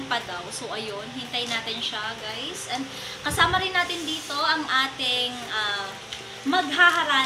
pa daw. So ayun, hintay natin siya guys. And kasama rin natin dito ang ating uh, maghaharana